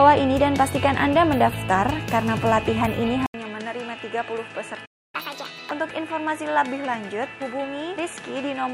ini dan pastikan Anda mendaftar karena pelatihan ini hanya menerima 30 peserta saja. Untuk informasi lebih lanjut, hubungi Rizky di nomor